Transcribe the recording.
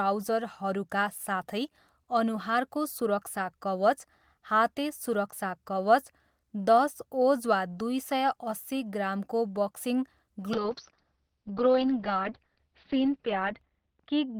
ट्राउजरहरूका साथै अनुहारको सुरक्षा कवच, हाते सुरक्षा कवच, दस ओज वा दुई सय अस्सी ग्रामको boxing gloves, groin guard, shin pad, kick